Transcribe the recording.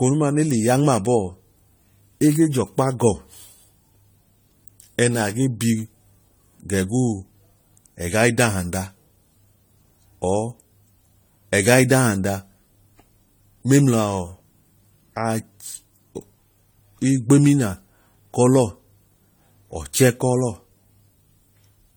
n ma ne le ya nmaabọọ, ege j'ọkpa gọọ ẹnaa ge bi gẹ guu ẹga idahanda or ẹga idahanda mẹmla ọọ ach igbomina kọlọọ, ọchẹ kọlọọ